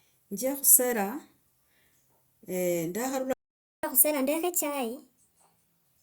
nje khusera, ndakharula khusera ndekhe chai,